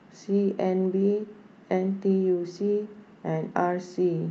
C N B N T U C and R C